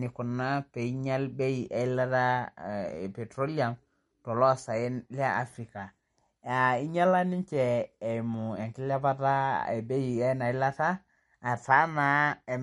eneikuna peinyal bei eilata e petroleum te loosaen le Africa, aa einyala ninche enkiliapata ebei eina ilata, etaa naa